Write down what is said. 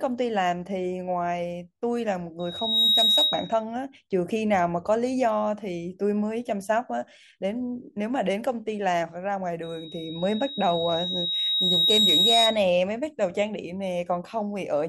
công ty làm thì ngoài tôi là một người không chăm sóc bản thân á trừ khi nào mà có lý do thì tôi mới chăm sóc á đến nếu mà đến công ty làm hoặc ra ngoài đường thì mới bắt đầu à, dùng kem dưỡng da nè mới bắt đầu trang điểm nè còn không thì ở